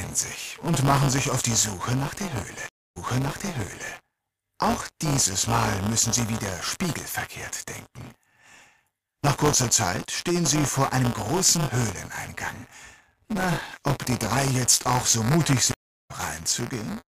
sich und machen sich auf die Suche nach der Höhle. Auch dieses Mal müssen sie wieder spiegelverkehrt denken. Nach kurzer Zeit stehen sie vor einem großen Höhleneingang. Na, ob die drei jetzt auch so mutig reinzugehen?